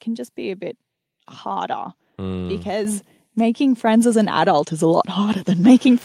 can just be a bit harder mm. because making friends as an adult is a lot harder than making